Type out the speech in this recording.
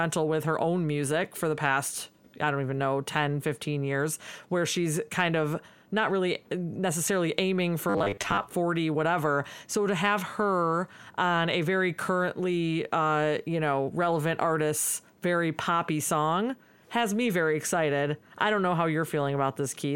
with her own music for the past, I don't even know, 10, 15 years, where she's kind of not really necessarily aiming for like top 40 whatever so to have her on a very currently uh, you know relevant artist's very poppy song has me very excited i don't know how you're feeling about this keith